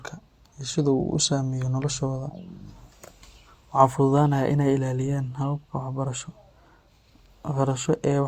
iyo sida uu u saameeyo noloshooda, waxaa fududaanaya in ay ilaaliyaan. Hababka waxbarasho ee